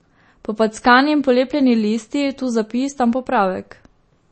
Popackani in polepljeni listi, tu zapis, tam popravek ...